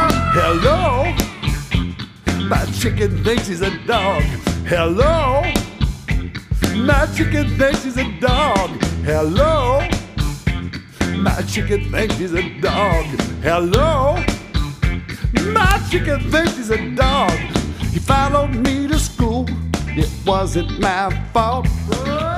Hello, my chicken thinks he's a dog. Hello, my chicken thinks he's a dog. Hello, my chicken thinks he's a dog. Hello chicken thinks he's a dog. He followed me to school. It wasn't my fault.